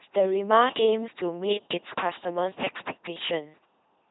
Sterimar aims to meet its customers' expectations